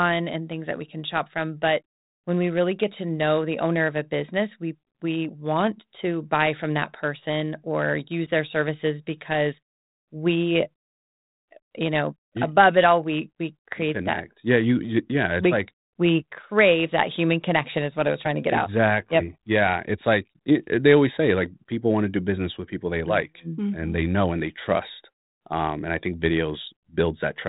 and things that we can shop from, but when we really get to know the owner of a business, we we want to buy from that person or use their services because we you know you, above it all we we create connect. that yeah you, you yeah it's we, like we crave that human connection is what i was trying to get exactly. out exactly yep. yeah it's like it, they always say like people want to do business with people they like mm-hmm. mm-hmm. and they know and they trust um and i think videos builds that